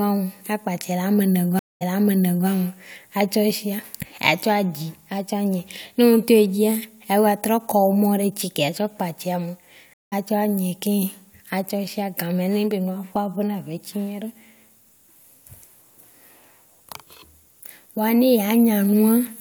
ga me a kpatsɛ le a me ne gɔ̃a me. A tsɔ eshia, a tsɔ aɖi a tsɔ anyɛ, ne wo ŋtɔ edzia, a ga trɔ kɔ omo ɖe tsi ke etsɔ kpatsa ya me a tsɔ anyɛ ke a tsɔ shiã. Gamea ne enyi be enua ƒu nyuiɖea eƒuna ʋe nyuiɖe. Vɔa ne eya nya nua,